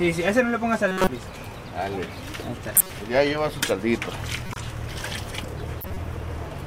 Sí, sí. Ese no le ponga salsa, please. Dale. Ya lleva su caldito.